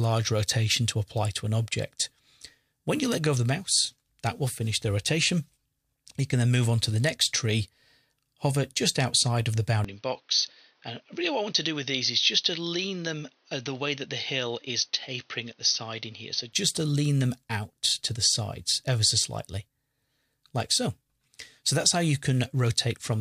large rotation to apply to an object. When you let go of the mouse, that will finish the rotation. You can then move on to the next tree, hover just outside of the bounding box and really what I want to do with these is just to lean them uh, the way that the hill is tapering at the side in here. So just to lean them out to the sides ever so slightly, like so. So that's how you can rotate from